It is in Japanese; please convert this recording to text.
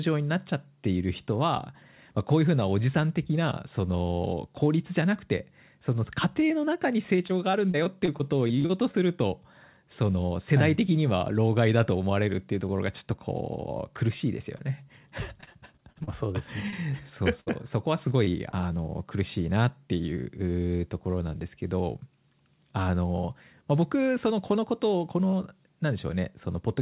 常になっちゃっている人は、まあ、こういうふうなおじさん的なその効率じゃなくてその家庭の中に成長があるんだよっていうことを言おうとするとその世代的には老害だと思われるっていうところがちょっとこう苦しいですよね。まあそうですね。そうそう。そこはすごい、あの、苦しいなっていうところなんですけど、あの、まあ、僕、その、このことを、この、なんでしょうね、その、ポッド